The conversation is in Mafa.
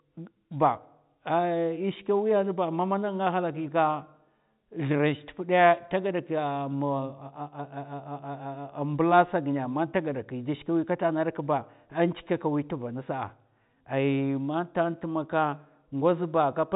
gag- gag ba è shika wuya nba man mana nganga a halaki zlèr zhè tapdè ta gadak a ma nbmlasa gina man ta gadak è da shika wi kata na dak ba a ndikaka wi tva nasa a, ai man ntan nta maka ngoz ba ka